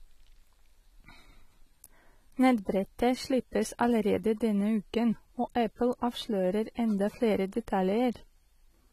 Nettbrettet slippes allerede denne uken, og Apple avslører enda flere detaljer.